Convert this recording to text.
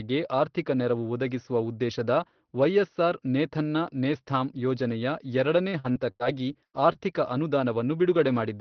ಆರ್ಥಿಕ ನೆರವು ಒದಗಿಸುವ ಉದ್ದೇಶದ ವೈಎಸ್ಆರ್ ನೇಥನ್ನ ನೇಸ್ಥಾಮ್ ಯೋಜನೆಯ ಎರಡನೇ ಹಂತಕ್ಕಾಗಿ ಆರ್ಥಿಕ ಅನುದಾನವನ್ನು ಬಿಡುಗಡೆ